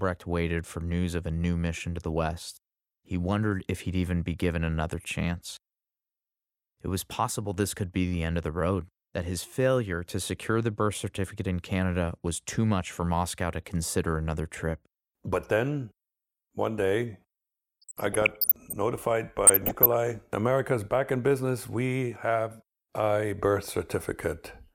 Albrecht waited for news of a new mission to the West. He wondered if he'd even be given another chance. It was possible this could be the end of the road that his failure to secure the birth certificate in Canada was too much for Moscow to consider another trip. But then, one day, I got notified by Nikolai America's back in business. We have a birth certificate.